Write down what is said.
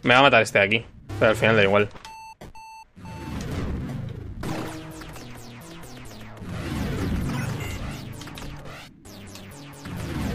Me va a matar este de aquí. Pero al final da igual.